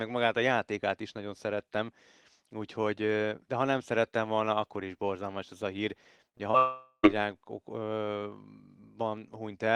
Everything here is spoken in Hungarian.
meg magát a játékát is nagyon szerettem, úgyhogy, de ha nem szerettem volna, akkor is borzalmas ez a hír, Ugye a hasnyálmirigyrákban hunyt